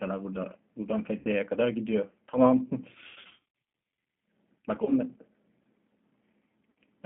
mesela burada. Buradan Fethiye'ye kadar gidiyor. Tamam. Bak on